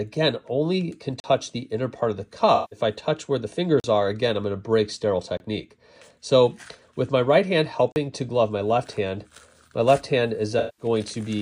again, only can touch the inner part of the cuff. If I touch where the fingers are, again, I'm going to break sterile technique. So with my right hand helping to glove my left hand, my left hand is going to be